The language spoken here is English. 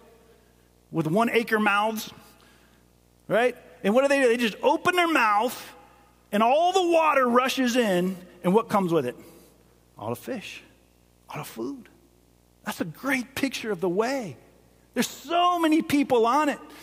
with one acre mouths? Right? And what do they do? They just open their mouth and all the water rushes in, and what comes with it? All the fish out of food. That's a great picture of the way. There's so many people on it.